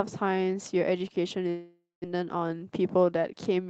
of times your education dependent on people that came